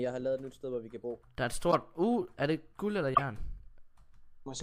jeg har lavet et nyt sted, hvor vi kan bo. Der er et stort... Uh, er det guld eller jern? Må se.